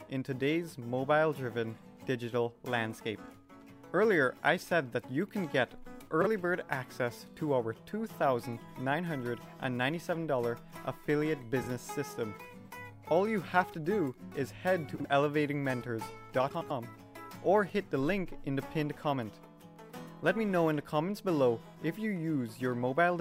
in today's mobile-driven digital landscape. Earlier, I said that you can get early bird access to our $2,997 affiliate business system. All you have to do is head to elevatingmentors.com or hit the link in the pinned comment. Let me know in the comments below if you use your mobile